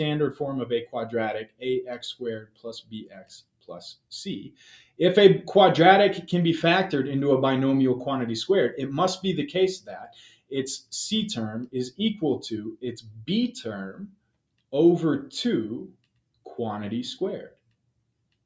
standard form of a quadratic, ax squared plus bx plus c. If a quadratic can be factored into a binomial quantity squared, it must be the case that its c term is equal to its b term over 2 quantity squared.